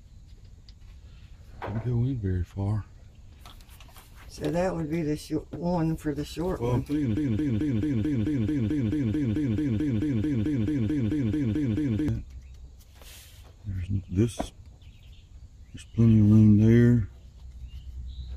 to go in very far. So that would be the one for the short well, one. Well, I'm thinking the that? There's this. There's plenty of room there.